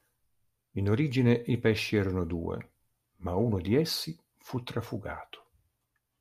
In origine i pesci erano due, ma uno di essi fu trafugato.